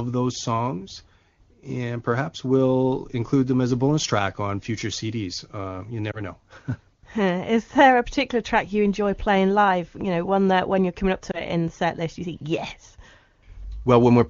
those songs, and perhaps we'll include them as a bonus track on future CDs. Uh, you never know. Is there a particular track you enjoy playing live? You know, one that when you're coming up to it in the set list, you think, yes. Well, when we're